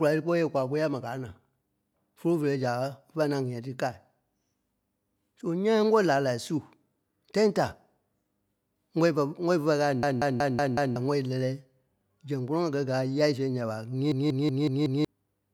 kulâi é lí kpɔ́ yɛ̂ kwaa kôyaa ma gáa na fólo feerɛ zaaɓai fé pâi na ǹyɛ̃ɛi tí káai. So ńyaŋ ŋ́gɔi laa lai su tãi da ŋwɔ̂i fa- ŋwɔ̂i fé pâi kɛ̂i a ŋwɔ̂i lélɛɛ. zɛŋ kpɔ́ nɔ́ ŋá gɔlɔŋ ǹya ɓa nyɛ̃ɛ.